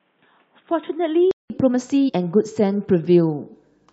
fortunately diplomacy and good sense prevailed